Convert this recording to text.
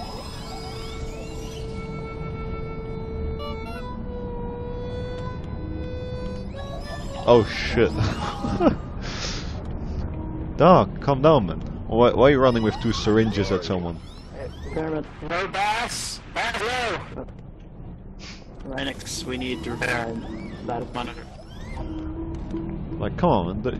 Oh shit. Doc, calm down man. Why, why are you running with two syringes at someone? No bass! Bass, hello! Lennox, we need to repair that monitor. Like, come on,